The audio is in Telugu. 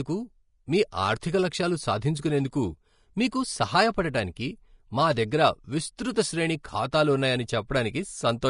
మీ ఆర్థిక లక్ష్యాలు సాధించుకునేందుకు మీకు సహాయపడటానికి, మా దగ్గర విస్తృత శ్రేణి ఖాతాలు ఉన్నాయని చెప్పటానికి